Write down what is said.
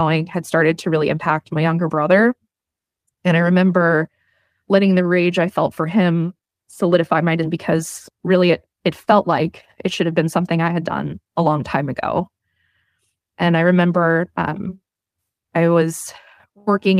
going had started to really impact my younger brother. And I remember letting the rage I felt for him solidify my because really it, it felt like it should have been something I had done a long time ago. And I remember um, I was working